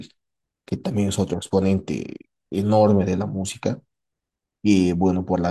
que también es otro exponente enorme de la música, y bueno, por la